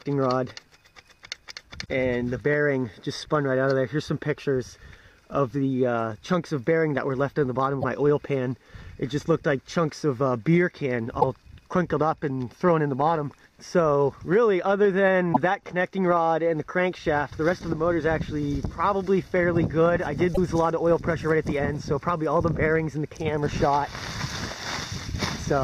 rod. And the bearing just spun right out of there. Here's some pictures of the uh, chunks of bearing that were left in the bottom of my oil pan. It just looked like chunks of uh, beer can all crinkled up and thrown in the bottom. So really other than that connecting rod and the crankshaft, the rest of the motor is actually probably fairly good. I did lose a lot of oil pressure right at the end, so probably all the bearings in the cam are shot. So